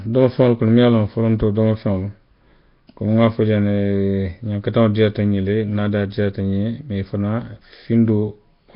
domofeŋolu kono minnu ye a loŋ ko folonto domofeŋolu loŋ, nŋa fo jaŋ ne ňankataŋo diiyaata nňe le, naadaa diiyaata nňe. mee fanaŋ findoo